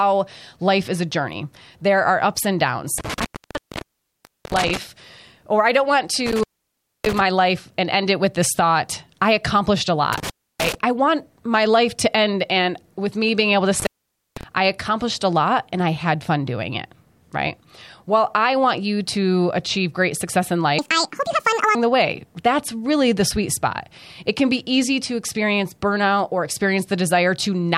how life is a journey. There are ups and downs. life, or I don't want to my life and end it with this thought I accomplished a lot I want my life to end and with me being able to I accomplished a lot and I had fun doing it, right? While I want you to achieve great success in life, I hope you have fun along the way. That's really the sweet spot. It can be easy to experience burnout or experience the desire to not